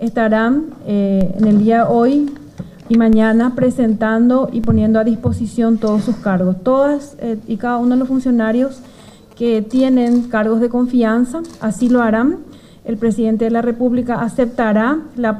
estarán eh, en el día hoy y mañana presentando y poniendo a disposición todos sus cargos. Todas eh, y cada uno de los funcionarios que tienen cargos de confianza, así lo harán. El presidente de la República aceptará la